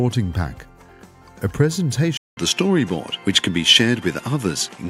reporting pack, a presentation of the storyboard which can be shared with others,